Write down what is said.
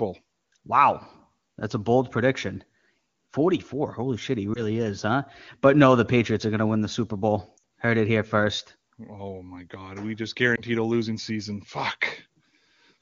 Bowl. Wow. That's a bold prediction. 44. Holy shit, he really is, huh? But no, the Patriots are going to win the Super Bowl. Heard it here first. Oh my God. We just guaranteed a losing season. Fuck.